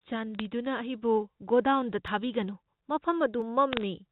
ꯆꯥꯟꯕꯤꯗꯨꯅ ꯑꯩꯕꯨ ꯒꯣꯗꯥꯎꯟꯗ ꯊꯥꯕꯤꯒꯅꯨ꯫ ꯃꯐꯝ ꯑꯗꯨ ꯃꯝꯃꯤ꯫